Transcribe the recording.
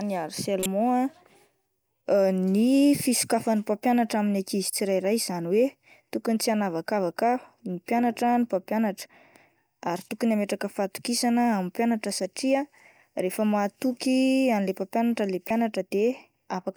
ny harcelement ah, ny fisokafan'ny mpampianatra amin'ny ankizy tsirairay izany hoe tokony tsy hanavakavaka ny mpianatra ny mpampianatra ary tokony ametraka fahatokisana amin'ny mpianatra satria rehefa mahatoky anle mpampianatra le mpianatra de afaka